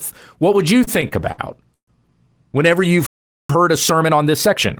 what would you think about Whenever you've heard a sermon on this section,